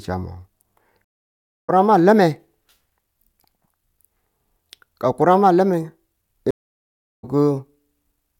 chamme. kurangu a lame yinu nubu